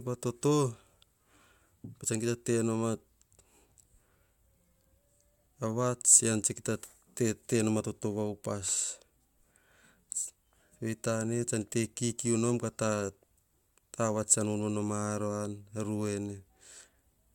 pa toto, tsan ki ta tenom ta vats, yian ki ta tanom a toto va upas. Ven tane tsan kikiu nom ka ta vats tsa vonvon ma aran, ruene,